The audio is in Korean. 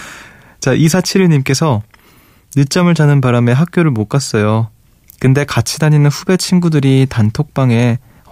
자, 2471님께서 늦잠을 자는 바람에 학교를 못 갔어요. 근데 같이 다니는 후배 친구들이 단톡방에